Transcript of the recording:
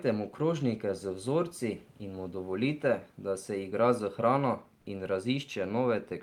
mu krožnike z vzorci in mu dovolite, da se igra s hrano in razišče nove